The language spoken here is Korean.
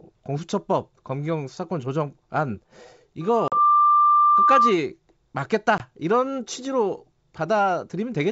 공수처법, 검경 수사권 조정안 이거 끝까지 막겠다 이런 취지로 받아들이면